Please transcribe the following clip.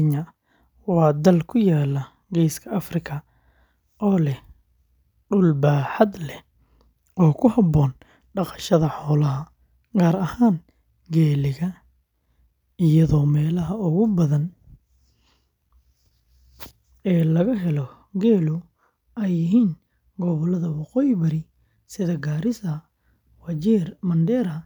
waa dal ku yaalla Geeska Afrika oo leh dhul baaxad leh oo ku habboon dhaqashada xoolaha, gaar ahaan geela, iyadoo meelaha ugu badan ee laga helo geelu ay yihiin gobollada waqooyi-bari sida Garissa, Wajir, Mandera,